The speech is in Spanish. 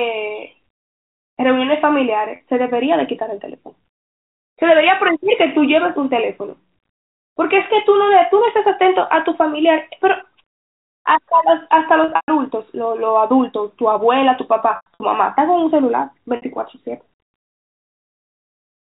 eh, reuniones familiares, se debería de quitar el teléfono. Se debería prohibir que tú lleves un teléfono. Porque es que tú no, le- tú no estás atento a tu familiar, pero hasta los, hasta los adultos, lo- los adultos, tu abuela, tu papá, tu mamá, están con un celular 24/7.